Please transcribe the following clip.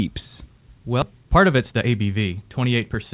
keeps. Well, part of it's the ABV, twenty-eight percent.